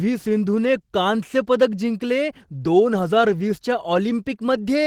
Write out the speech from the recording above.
V. सिंधूने कांस्यपदक जिंकले दोन हजार वीसच्या ऑलिम्पिकमध्ये.